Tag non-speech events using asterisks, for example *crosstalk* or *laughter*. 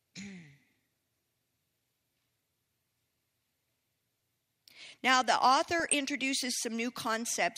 *clears throat* now, the author introduces some new concepts